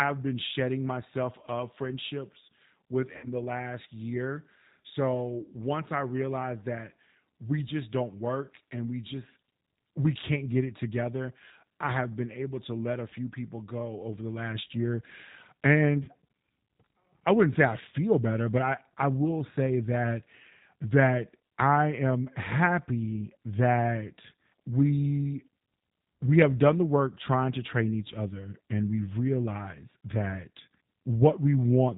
have been shedding myself of friendships within the last year. So once I realized that we just don't work and we just we can't get it together, I have been able to let a few people go over the last year. And I wouldn't say I feel better, but I, I will say that that I am happy that we we have done the work trying to train each other and we've realized that what we want